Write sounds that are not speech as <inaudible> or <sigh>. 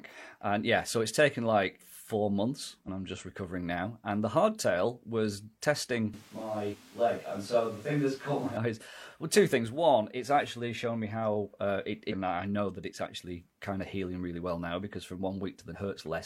And yeah, so it's taken like four months and I'm just recovering now. And the hardtail was testing my leg. And so the thing that's caught my <laughs> eyes, well, two things. One, it's actually shown me how uh, it, and I know that it's actually kind of healing really well now because from one week to the hurts less